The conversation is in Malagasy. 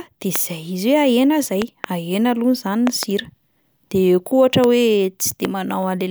de izay izy hoe ahena zay, ahena alohany zany ny sira, de eo koa ohatra hoe tsy de manao an'le